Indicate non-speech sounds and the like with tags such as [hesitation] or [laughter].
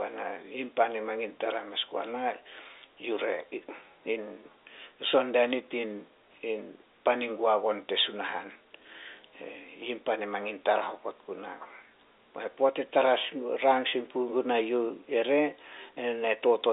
na yi pan e mangin tara mes guana, yu re. [hesitation] Son dia nit in- in pan in goagon te Sunahan. Yi pan e mangin tara hokot guna. Be poat e [unintelligible] rang sin pugunai youh re, ena totot